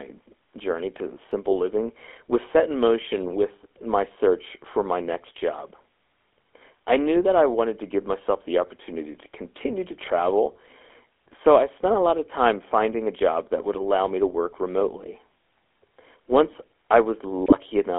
journey to simple living was set in motion with my search for my next job. I knew that I wanted to give myself the opportunity to continue to travel, so I spent a lot of time finding a job that would allow me to work remotely. Once I was lucky enough